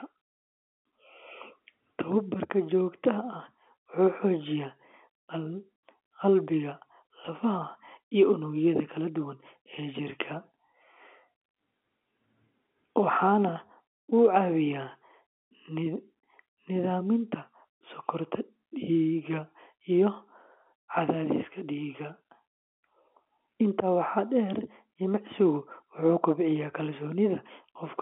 Tababarka joogtada ah wuxuu xoojiyaa qalbiga, lafaha, iyo unugyada kala duwan ee jirka, waxaana uu caawiyaa nidaaminta sokorta dhiigga iyo cadaadiska dhiigga. Intaa waxaa dheer, jimicsigu wuxuu kobciyaa kalsoonida qofka